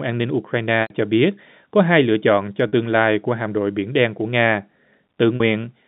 An ninh Ukraine cho biết có hai lựa chọn cho tương lai của hạm đội Biển Đen của Nga, tự nguyện